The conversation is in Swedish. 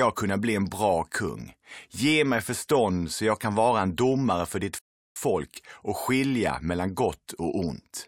jag kunna bli en bra kung? Ge mig förstånd så jag kan vara en domare för ditt folk och skilja mellan gott och ont.